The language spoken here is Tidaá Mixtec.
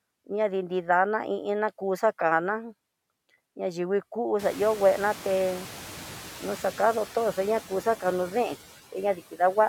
ña dididana iin iná ku, kuxakuana na yingui kuxa yo'o veena té no xaka doctor xanakuxa xakano deen teña ditanguaxa